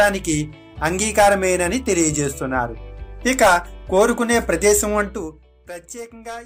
అంగీకారమేనని తెలియజేస్తున్నారు ఇక కోరుకునే ప్రదేశం అంటూ ప్రత్యేకంగా